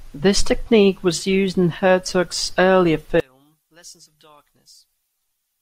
This technique was used in Herzog's earlier film "Lessons of Darkness".